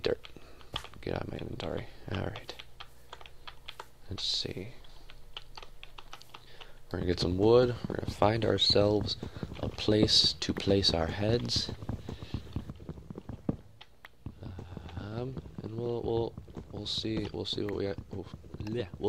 dirt. Get out of my inventory. Alright. Let's see. We're gonna get some wood. We're gonna find ourselves a place to place our heads. Um, and we'll we'll we'll see we'll see what we we'll, yeah we'll